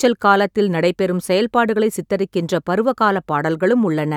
காலத்தில் நடைபெறும் செயல்பாடுகளை சித்தரிக்கின்ற பருவகாலப் பாடல்களும் உள்ளன.